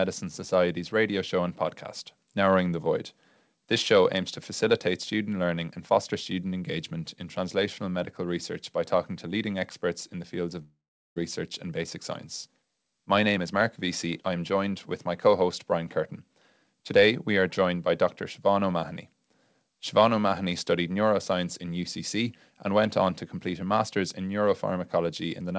Medicine Society's radio show and podcast, Narrowing the Void. This show aims to facilitate student learning and foster student engagement in translational medical research by talking to leading experts in the fields of research and basic science. My name is Mark Vesey. I'm joined with my co host, Brian Curtin. Today, we are joined by Dr. Siobhan O'Mahony. Siobhan O'Mahony studied neuroscience in UCC and went on to complete a master's in neuropharmacology in the